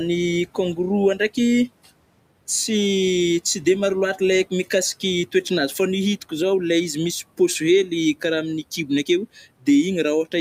ny kangoroa ndraiky tsy tsy de maro loatra raha haiko mikasiky toetry nazy, fô ny hitako zao lai izy misy paosy hely karà am kibony akeo, de igny ra ôhatra